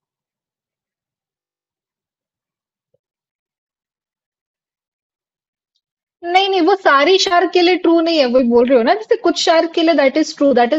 नहीं नहीं वो सारी शार्क के लिए ट्रू नहीं है वही बोल रहे हो ना जैसे कुछ शार्क के लिए that is true that is